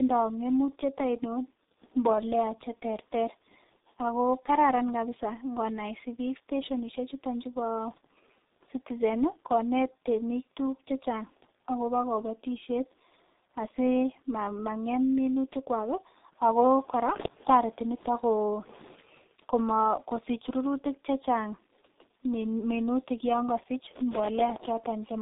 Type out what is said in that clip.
tindoi ngemutiet ainon mbolea che terter, ako kararan kabisa ngonaise piik stationisie chutochun bo Citizen ii, konet temik tukuk che chang akobo kabatisiet asi mangem minutikwak ii, ako kora toreti nitok kosich rurutik che chang minutik yon kosich mbolea choton che